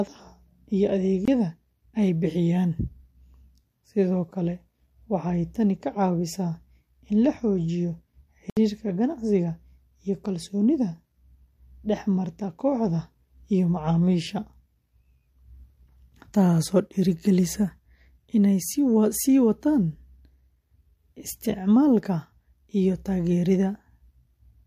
iyo adeegyada ay bixiyaan. Sidoo kale, waxay tani ka caawisaa in la xoojiyo xiriirka ganacsi iyo kalsoonida dhexmarta kooxda iyo macaamiisha, taasoo dhiirrigelisa inay sii wataan isticmaalka iyo taageerada.